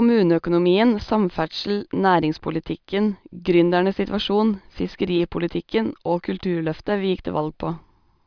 kommuneøkonomien, samferdsel, næringspolitikken , gründernes situasjon, fiskeripolitikken og kulturløftet vi gikk til valg på.